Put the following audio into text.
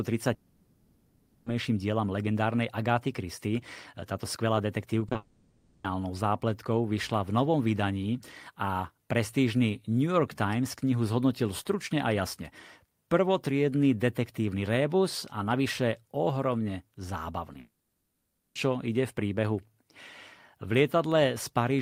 najznámejším dielam legendárnej Agáty Kristy. Táto skvelá detektívka originálnou zápletkou vyšla v novom vydaní a prestížny New York Times knihu zhodnotil stručne a jasne. Prvotriedný detektívny rébus a navyše ohromne zábavný. čo ide v príbehu? V lietadle z Paríža